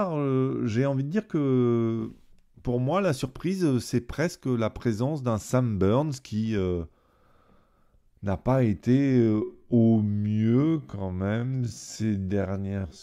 j'ai envie de dire que pour moi, la surprise, c'est presque la présence d'un Sam Burns qui n'a pas été euh, au mieux quand même ces dernières